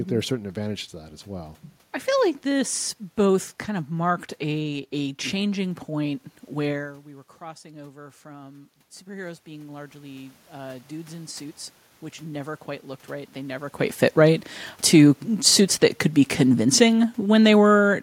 mm-hmm. there are mm-hmm. certain advantages to that as well. I feel like this both kind of marked a a changing point where we were crossing over from superheroes being largely uh, dudes in suits which never quite looked right. They never quite fit right to suits that could be convincing when they were